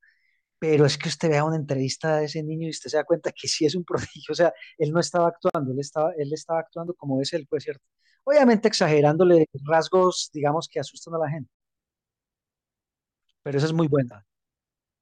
Pero es que usted vea una entrevista de ese niño y usted se da cuenta que sí es un prodigio, o sea, él no estaba actuando, él estaba, él estaba actuando como es él, pues cierto. Obviamente exagerándole rasgos, digamos, que asustan a la gente, pero esa es muy buena.